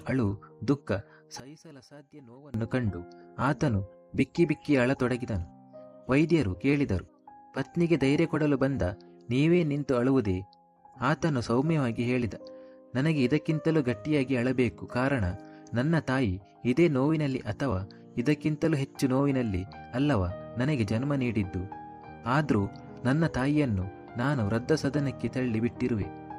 ಅಳು ದುಃಖ ಸಹಿಸಲ ಸಾಧ್ಯ ನೋವನ್ನು ಕಂಡು ಆತನು ಬಿಕ್ಕಿ ಬಿಕ್ಕಿ ಅಳತೊಡಗಿದನು ವೈದ್ಯರು ಕೇಳಿದರು ಪತ್ನಿಗೆ ಧೈರ್ಯ ಕೊಡಲು ಬಂದ ನೀವೇ ನಿಂತು ಅಳುವುದೇ ಆತನು ಸೌಮ್ಯವಾಗಿ ಹೇಳಿದ ನನಗೆ ಇದಕ್ಕಿಂತಲೂ ಗಟ್ಟಿಯಾಗಿ ಅಳಬೇಕು ಕಾರಣ ನನ್ನ ತಾಯಿ ಇದೇ ನೋವಿನಲ್ಲಿ ಅಥವಾ ಇದಕ್ಕಿಂತಲೂ ಹೆಚ್ಚು ನೋವಿನಲ್ಲಿ ಅಲ್ಲವ ನನಗೆ ಜನ್ಮ ನೀಡಿದ್ದು ಆದರೂ ನನ್ನ ತಾಯಿಯನ್ನು ನಾನು ವೃದ್ಧ ಸದನಕ್ಕೆ ತಳ್ಳಿ ಬಿಟ್ಟಿರುವೆ